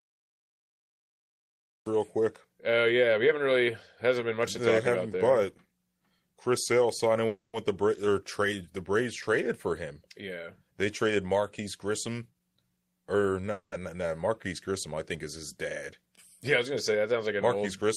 on real quick. Oh uh, yeah, we haven't really hasn't been much to talk about there. But Chris Sale signed in with the Bra- or trade the Braves traded for him. Yeah, they traded Marquis Grissom, or no, no, no, Marquis Grissom. I think is his dad. Yeah, I was gonna say that sounds like an Marquis old... Grissom